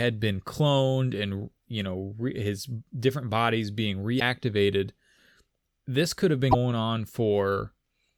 had been cloned and you know re- his different bodies being reactivated this could have been going on for